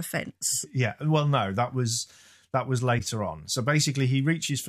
fence. yeah, well, no, that was that was later on. So basically, he reaches for